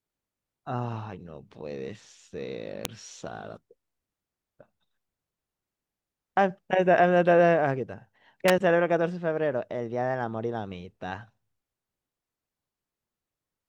Ay, no puede ser, Sara. Ah, ah, ah, ah, ah, ah, Aquí está. ¿Qué se celebra el 14 de febrero? El Día del Amor y la Amistad.